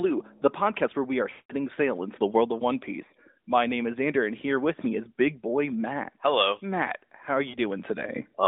Blue, the podcast where we are setting sail into the world of One Piece. My name is Xander, and here with me is Big Boy Matt. Hello. Matt, how are you doing today?